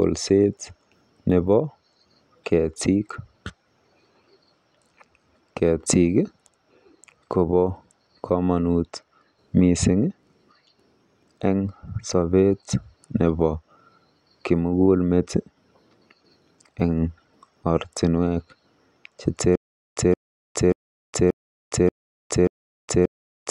kolset nebo keetik. Ketik kobo komonut mising eng sobet nebo kimukulmet eng ortinwek cheterterchin.